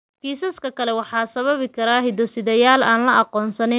Kiisaska kale waxaa sababi kara hiddo-sideyaal aan la aqoonsan